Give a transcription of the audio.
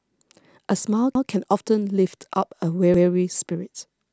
a smile can often lift up a weary spirit